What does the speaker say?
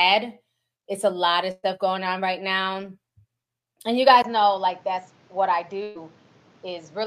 bad. It's a lot of stuff going on right now. And you guys know, like, that's what I do is real